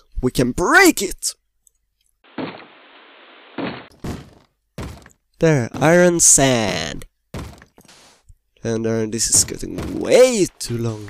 We can break it! There, iron sand. And uh, this is getting way too long